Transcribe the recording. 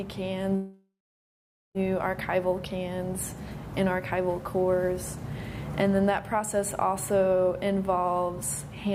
cans new archival cans and archival cores. And then that process also involves hand